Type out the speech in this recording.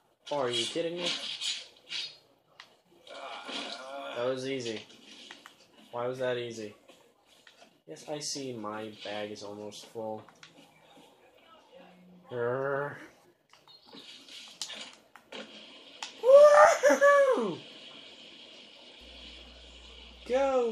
are you kidding me? That was easy. Why was that easy? Yes, I see my bag is almost full. Grr.